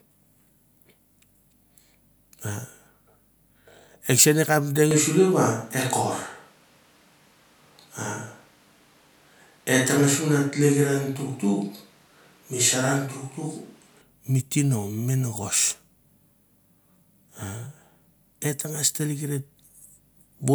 e kesen va e kap deng suri va e kor, ah e tangas vuna tlekran tuktuk mi saran tuktuk mi tino mi minagos, et tangas tlekkran